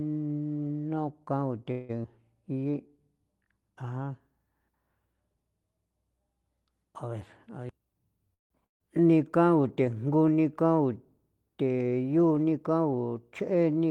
naon ka the haber hay nii kangu the jngu, ni kan the yu, nikau chjee